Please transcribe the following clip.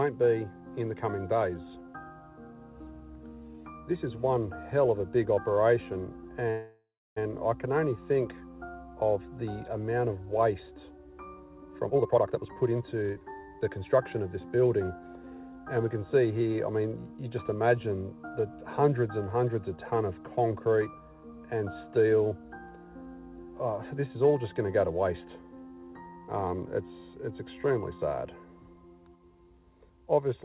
won't be in the coming days. This is one hell of a big operation, and I can only think of the amount of waste from all the product that was put into the construction of this building. And we can see here, I mean, you just imagine that hundreds and hundreds of ton of concrete and steel. Oh, so this is all just going to go to waste. Um, it's it's extremely sad. Obviously,